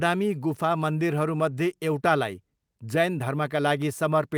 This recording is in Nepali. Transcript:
बदामी गुफा मन्दिरहरूमध्ये एउटालाई जैन धर्मका लागि समर्पित